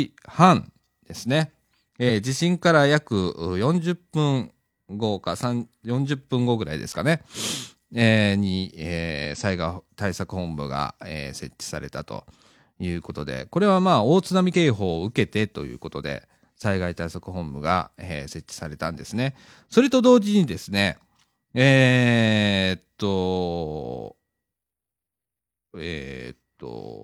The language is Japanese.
半ですね、えー、地震から約40分後か40分後ぐらいですかね、えー、に、えー、災害対策本部が、えー、設置されたということでこれはまあ大津波警報を受けてということで災害対策本部が、えー、設置されたんですね。それと同時にですねえー、っとえー、っと